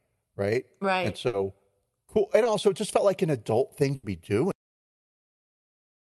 right? Right. And so, cool. And also, it just felt like an adult thing to be doing.